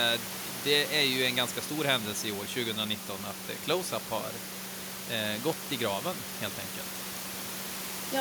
det är ju en ganska stor händelse i år, 2019, att eh, Close-Up har eh, gått i graven, helt enkelt.